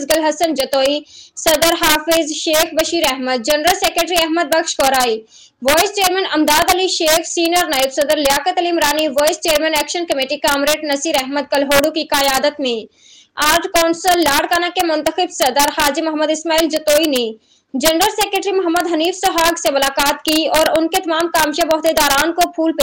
गल हसन जतोई सदर Hafiz Sheikh Bashir Ahmed general secretary Ahmed Bakhsh Korai vice chairman Amdad Ali Sheikh senior नायब सदर Liaquat Ali Imrani vice chairman action committee comrade Naseer Ahmed Kalhoro की क्यादत में आर्ट काउंसिल लाड़काना के मुंतब सदर हाजी मोहम्मद इसमाइल जतोई ने जनरल सेक्रेटरी मोहम्मद हनीफ सहाग से मुलाकात की और उनके तमाम कामशब अहदेदारान को फूल